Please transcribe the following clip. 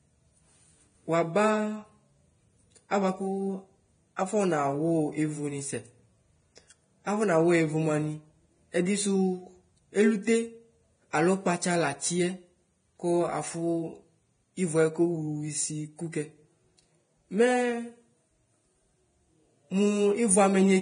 Wuaba abuaku afɔ nawʋ ivʋnisɛ. Afɔ nawʋ awʋmʋanɩ ɛdisɔ alute alo kpatsa katsiyɛ ku afʋ, ivɛ kowlisi kʋkɛ, mɛ mu ivu amɛni